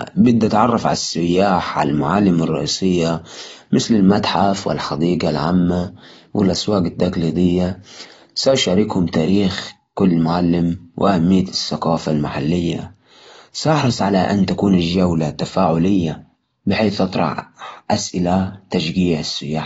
أول شي بنأخذكم على السوق الشعبي تشوفون الحرف اليدوية والأكلات الشعبية بعدين نروح لقلعة المدينة القديمة ونستمتع بالمناظر وبنهاية نتوجه على الكورنيش حيث تقدرون تشوفون غروب الشمس وتحسون بجو المدينة